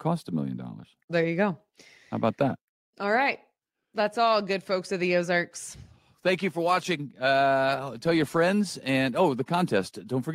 cost a million dollars. There you go. How about that? All right, that's all, good folks of the Ozarks. Thank you for watching. Uh, tell your friends and oh, the contest. Don't forget